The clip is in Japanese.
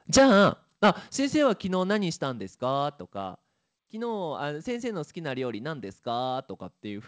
じゃああ先生は昨日何したんですかとか昨日あ先生の好きな料理何ですかとかっていう